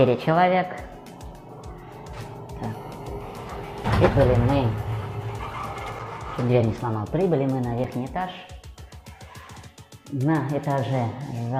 человек. Прибыли мы. Дверь не сломал. Прибыли мы на верхний этаж на этаже